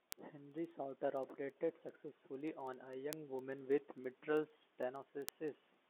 Henry Souttar operated successfully on a young woman with mitral stenosis.